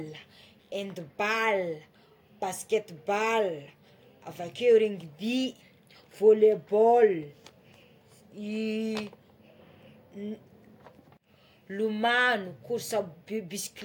handball, baskety ball, avakeo rugby, volley ball, i lomagno, korsa ibi-